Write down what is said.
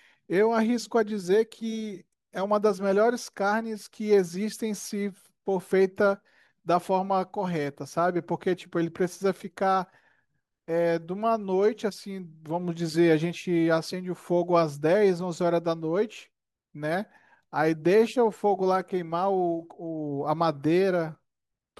Eu arrisco a dizer que é uma das melhores carnes que existem se for feita da forma correta, sabe? Porque, tipo, ele precisa ficar É, de uma noite, assim, vamos dizer, a gente acende o fogo às 10 11 horas da noite, né? Aí deixa o fogo lá queimar o, o- a madeira,